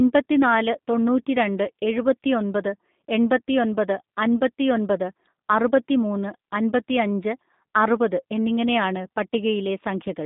എൺപത്തിനാല് തൊണ്ണൂറ്റി രണ്ട് എഴുപത്തിയൊൻപത് എൺപത്തിയൊൻപത് അൻപത്തിയൊൻപത് അറുപത്തിമൂന്ന് അൻപത്തിയഞ്ച് അറുപത് എന്നിങ്ങനെയാണ് പട്ടികയിലെ സംഖ്യകൾ